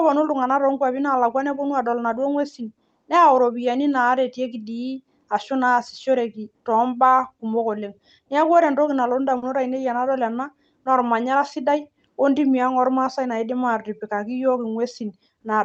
ooponu aadol amuu keyau intokiting sidan enkop ang. neeku ormanyara sidai nanu aitadamu